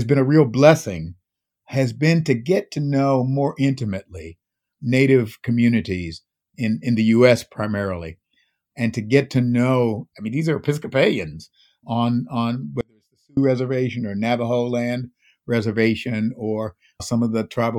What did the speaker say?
been a real blessing has been to get to know more intimately native communities in, in the US primarily and to get to know I mean these are Episcopalians on on whether Reservation or Navajo Land Reservation or some of the tribal